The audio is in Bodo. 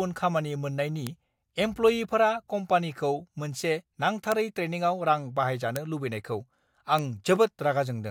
खामानि मोन्नायनि एमप्ल'यिफोरा कम्पानिखौ मोनसे नांथारै ट्रेनिंआव रां बाहायजानो लुबैनायखौ आं जोबोद रागा जोंदों।